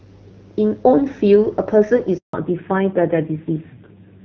in own field a person is not defined by their disease